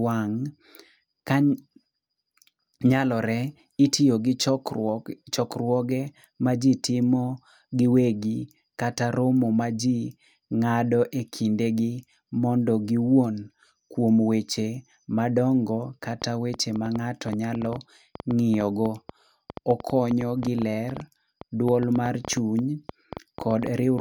wang'. Ka nyalore itiyo gi chokruoge maji timo giwegi kata romo maji ng'ado e kindegi mondo giwuon kuom weche madongo kata weche ma ng'ato nyalo ng'iyogo. Okonyo giler, duol mar chuny kod riwruok